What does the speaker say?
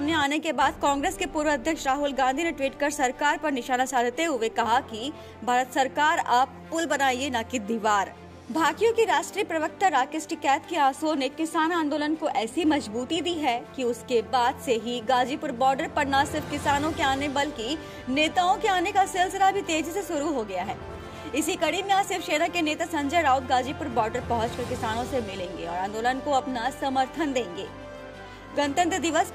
आने के बाद कांग्रेस के पूर्व अध्यक्ष राहुल गांधी ने ट्वीट कर सरकार पर निशाना साधते हुए कहा कि भारत सरकार आप पुल बनाइए न कि दीवार भाकियों के राष्ट्रीय प्रवक्ता राकेश टिकैत के आंसुओं ने किसान आंदोलन को ऐसी मजबूती दी है कि उसके बाद से ही गाजीपुर बॉर्डर पर न सिर्फ किसानों के आने बल्कि नेताओं के आने का सिलसिला भी तेजी से शुरू हो गया है इसी कड़ी में आज शिवसेना के नेता संजय राउत गाजीपुर बॉर्डर पहुंचकर किसानों से मिलेंगे और आंदोलन को अपना समर्थन देंगे गणतंत्र दिवस